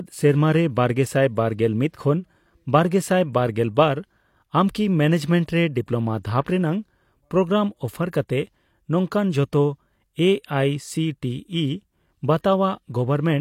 ᱥᱮᱨᱢᱟᱨᱮ ᱵᱟᱨᱜᱮᱥᱟᱭ ᱵᱟᱨᱜᱮᱞ ᱢᱤᱫ ᱠᱷᱚᱱ ᱵᱟᱨᱜᱮᱥᱟᱭ ᱵᱟᱨᱜᱮᱞ ᱵᱟᱨ ᱟᱢᱠᱤ ᱢᱮᱱᱮᱡᱢᱮᱱᱴ ᱨᱮ ᱰᱤᱯᱞᱳᱢᱟ ᱫᱷᱟᱯ ᱨᱮᱱᱟᱜ ᱯᱨᱳᱜᱨᱟᱢ ᱚᱯᱷᱟᱨ ᱠᱟᱛᱮ ᱱᱚᱝᱠᱟᱱ ᱡᱷᱚᱛᱚ A I C T E ᱵᱟᱛᱟᱣᱟᱜ